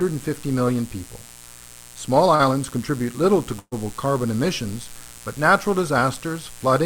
150 million people. Small islands contribute little to global carbon emissions, but natural disasters, flooding,